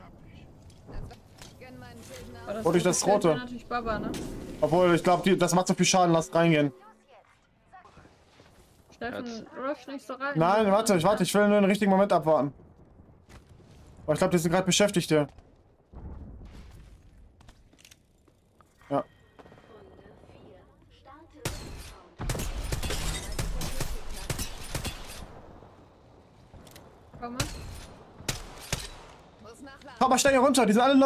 Wodurch oh, das, das rote? Baba, ne? Obwohl, ich glaube, das macht so viel Schaden. Lasst reingehen. Steffen, rush nicht so rein. Nein, warte, ich warte. Ich will nur den richtigen Moment abwarten. oh, ich glaube, die sind gerade beschäftigt hier. komme. Komm mal schnell hier runter, die sind alle